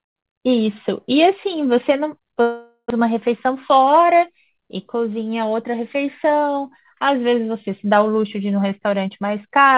Isso. E assim, você não, uma refeição fora e cozinha outra refeição. Às vezes você se dá o luxo de ir num restaurante mais caro